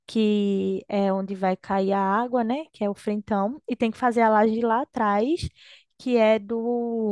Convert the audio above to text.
que é onde vai cair a água, né? Que é o frentão. E tem que fazer a laje lá atrás, que é do